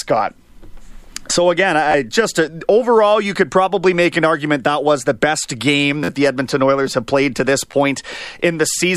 Escott. So again, I just uh, overall, you could probably make an argument that was the best game that the Edmonton Oilers have played to this point in the season